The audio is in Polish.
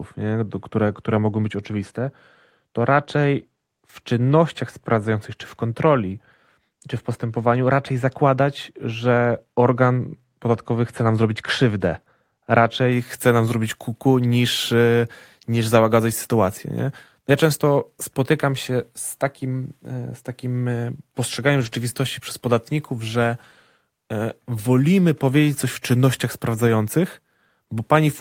nie, do, które, które mogą być oczywiste, to raczej w czynnościach sprawdzających, czy w kontroli, czy w postępowaniu, raczej zakładać, że organ podatkowy chce nam zrobić krzywdę. Raczej chce nam zrobić kuku niż, e, niż załagadzać sytuację. Nie? Ja często spotykam się z takim, e, z takim e, postrzeganiem rzeczywistości przez podatników, że E, wolimy powiedzieć coś w czynnościach sprawdzających, bo pani w